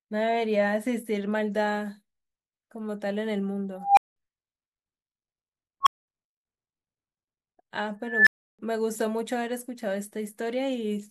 No debería existir maldad como tal en el mundo. Ah, me gustó mucho haber escuchado esta historia y